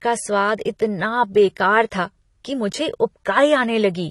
का स्वाद इतना बेकार था कि मुझे उबकाई आने लगी।